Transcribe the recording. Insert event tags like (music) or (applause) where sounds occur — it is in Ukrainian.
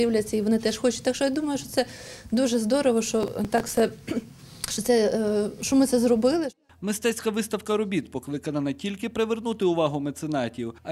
дивляться, і вони теж хочуть. Так що я думаю, що це дуже здорово, що так все (clears throat) що це е, що ми це зробили. Мистецька виставка робіт покликана не тільки привернути увагу меценатів, а